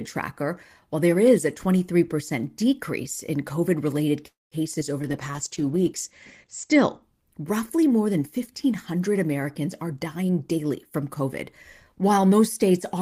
tracker, while there is a 23% decrease in COVID related cases over the past two weeks, still, roughly more than 1,500 Americans are dying daily from COVID. While most states